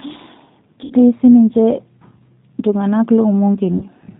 kitii sininje ntunganak lomongo ene